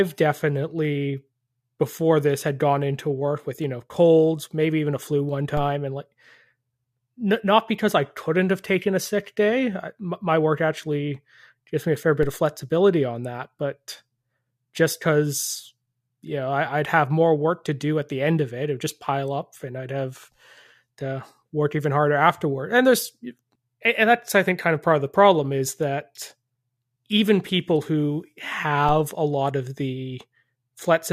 definitely before this had gone into work with you know colds, maybe even a flu one time, and like n- not because I couldn't have taken a sick day. I, m- my work actually gives me a fair bit of flexibility on that, but just because you know I, would have more work to do at the end of it, it would just pile up, and I'd have to work even harder afterward. And there's and that's I think kind of part of the problem is that even people who have a lot of the